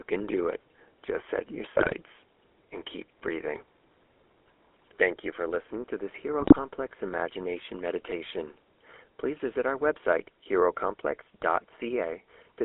can do it. Just set your sights and keep breathing. Thank you for listening to this Hero Complex Imagination Meditation. Please visit our website, herocomplex.ca, to